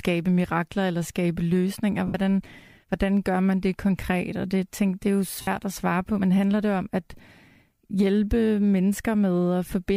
skabe mirakler eller skabe løsninger? Hvordan, hvordan gør man det konkret? Og det, tænk, det er jo svært at svare på, men handler det om at hjælpe mennesker med at forbind,